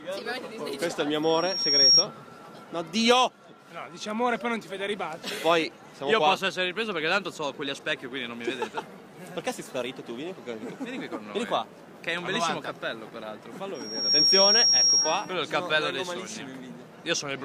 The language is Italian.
obbligando. Questo è il mio amore segreto. No, Dio! No, dici amore, poi non ti fai deribati. Poi siamo Io qua. posso essere ripreso perché tanto ho quelli a specchio, quindi non mi vedete. Perché sei sparito tu? vieni qui con noi. Vieni qua. Che è un bellissimo cappello, peraltro. Fallo vedere. Attenzione, ecco qua. Quello è il cappello dei sogni. Io sono i